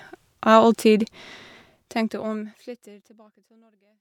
Jeg alltid tenkte om flytter tilbake til Norge.